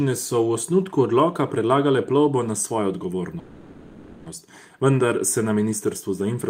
so v osnutku odloka predlagale plovbo na svojo odgovornost, vendar se na ministrstvu za